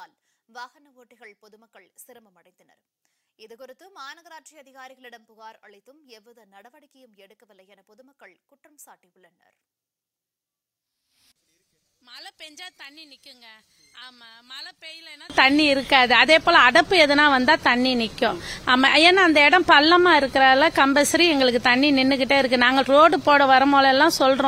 வாகன ஓட்டிகள் பொதுமக்கள் சிரமம் இதுகுறித்து மாநகராட்சி அதிகாரிகளிடம் புகார் அளித்தும் எவ்வித நடவடிக்கையும் எடுக்கவில்லை என பொதுமக்கள் குற்றம் சாட்டியுள்ளனர் மழை பெஞ்சா தண்ணி நிற்குங்க ஆமா மழை பெய்யலைன்னா தண்ணி இருக்காது அதே போல அடப்பு எதுனா வந்தா தண்ணி நிற்கும் ஆமா ஏன்னா அந்த இடம் பள்ளமா இருக்கிறதால கம்பல்சரி எங்களுக்கு தண்ணி நின்றுகிட்டே இருக்கு நாங்கள் ரோடு போட எல்லாம் சொல்றோம்